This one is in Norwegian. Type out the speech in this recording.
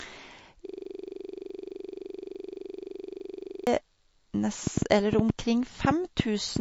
nes eller omkring fem tusen